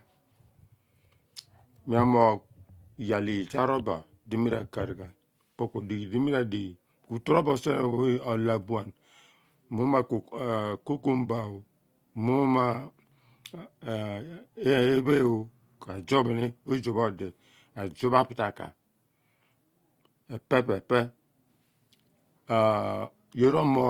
mia moog iyaal lijo a rubber ah mi rakaar ghan cu cumber ephe oh mi ra jup ni a jup ataka epe pe-pe mira